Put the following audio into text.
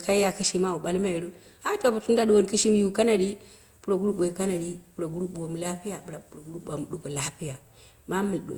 ka ya kishiu awu do belloru? Alh. to tunda duwo ni kishimi yu kanadi puroguro ɓoi kanaɗi, puroguru ɓooma lafiya ɓau puroguru ɓooma ɗuko lapiya, mamu mɨn